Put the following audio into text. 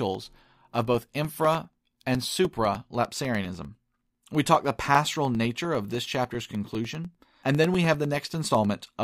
of both infra and supra lapsarianism. We talk the pastoral nature of this chapter's conclusion, and then we have the next installment